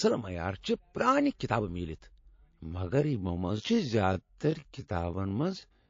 اصل معیارچہِ پرٛانہِ کتابہٕ میٖلتھ مگر یمو منٛز چھ زیادٕ تر ڪتابن منٛز